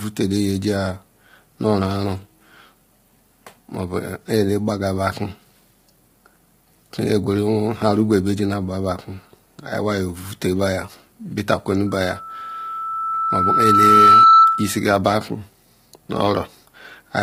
orete nde ye ji nu irum mbu le leqkwa banku tu ga guru ha rugua be ri ga na barku, yiwa yor oveta bar ya bitakulu ba ya, mbu halo gisi ga bonku nu oro yi